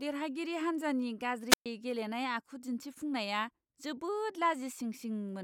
देरहागिरि हान्जानि गाज्रि गेलेनाय आखु दिन्थिफुंनाया जोबोद लाजिसिंसिंमोन!